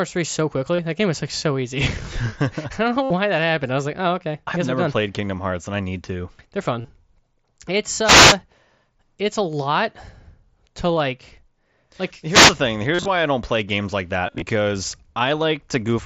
Hearts 3 so quickly. That game was like so easy. I don't know why that happened. I was like, oh, okay. I've never played Kingdom Hearts and I need to. They're fun. It's uh it's a lot to like like Here's the thing. Here's why I don't play games like that because I like to goof